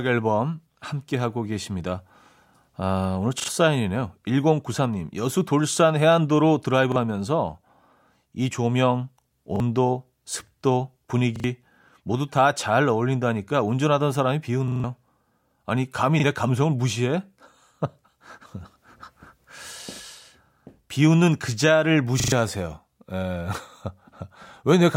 앨범 함께 하고 계십니다. 아, 오늘 첫 사연이네요. 1093님. 여수 돌산 해안도로 드라이브 하면서 이 조명, 온도, 습도, 분위기 모두 다 잘 어울린다니까 운전하던 사람이 비웃네요. 아니, 감히 내 감성을 무시해? 비웃는 그자를 무시하세요. 에. 예. 왜내